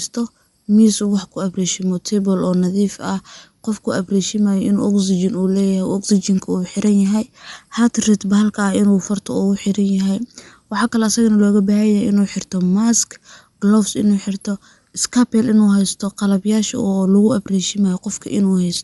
haysto mis uu wax ku abreshimo table nadiif ah, qolku wax ku abreshimay waa inu oxygen leyaho, oksijenka uu xiran yahay, hate rate bahalka inu farta ogu xiran yahay, waxakale oo asagana loga bahan yahay inu xirto mask, gloves inu xirto, scapel inu haysto qalab yasha logu abreshimay waa qofka inu haysto